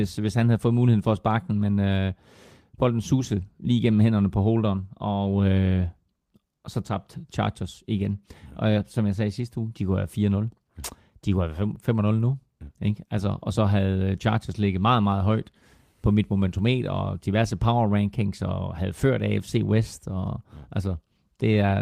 hvis, hvis han havde fået muligheden for at sparke den, men øh, bolden susede lige gennem hænderne på holderen, og... Øh, og så tabte Chargers igen. Og øh, som jeg sagde sidste uge, de går 4-0. De går 5-0 nu. Ikke? Altså, og så havde øh, Chargers ligget meget, meget højt på mit momentometer og diverse power rankings og havde ført AFC West. Og, mm. altså, det er